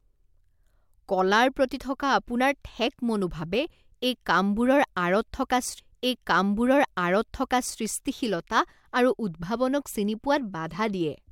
কলাৰ প্ৰতি থকা আপোনাৰ ঠেক মনোভাৱে এই কামবোৰৰ আঁৰত থকা সৃষ্টিশীলতা আৰু উদ্ভাৱনক চিনি পোৱাত বাধা দিয়ে।